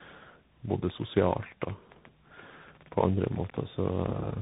Både sosialt og på andre måter, så...